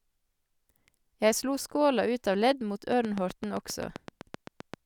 - Jeg slo skåla ut av ledd mot Ørn-Horten også.